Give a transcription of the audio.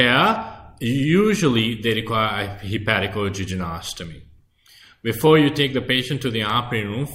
repair. Usually, they require a hepaticojejunostomy. Before you take the patient to the operating room for